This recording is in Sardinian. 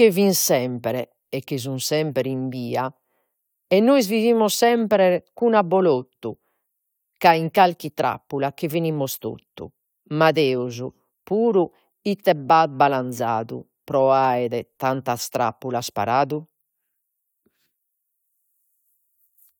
che fin sempre e chi sun sempre imbia, e nois vivimus sempre cun abbolottu ca in carchi trappula che finimus tottu. Ma Deus puru ite b'at balanzadu pro aere tantas trappulas paradu?